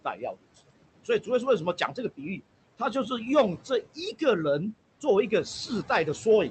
代要如此，所以主要是为什么讲这个比喻？他就是用这一个人作为一个世代的缩